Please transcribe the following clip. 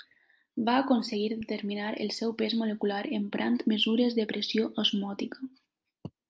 Va aconseguir determinar el seu pes molecular emprant mesures de pressió osmòtica.